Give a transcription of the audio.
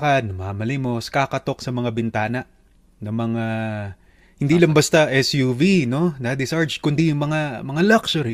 lalakad, namamalimos, kakatok sa mga bintana ng mga hindi lang basta SUV, no? Na discharge kundi yung mga mga luxury